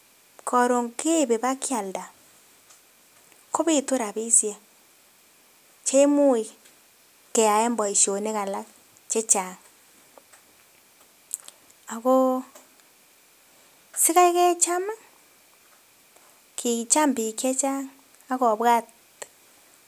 koron keeib ibakialda kobitu rapisiek kemuch keyaen baisionik alak chechang' ago sigai kecham kokicham biik chechang'